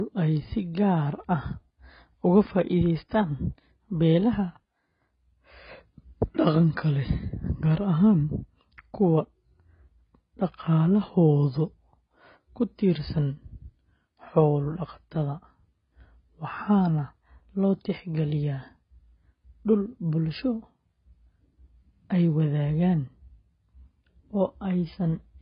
ay si gaar ah uga faa'iideystaan beelaha dhaqanka leh, gaar ahaan kuwa dhaqaalahooda ku tiirsan xoolo-dhaqatada, waxaana loo tixgeliyaa dhul bulsho ay wadaagaan oo aysan